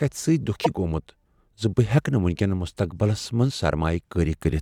كتھہِ سٕتۍ دُكھی گومٗت زِ بہٕ ہیکہٕ نہٕ ونکین مستقبلس منز سرمایہ کٲری کٔرتھ۔